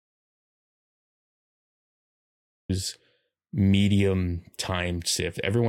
chose medium time Civ. Everyone